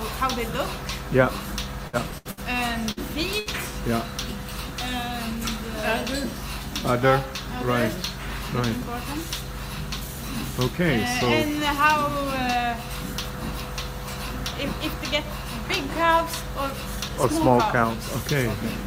how they look. Yeah, yeah. And the feet. Yeah. And uh, other. Other, right, right. Important. Okay, uh, so. And how uh, if if they get big calves or or small, calves. calves. Okay.